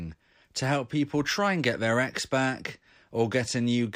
to help people try and get their ex back or get a new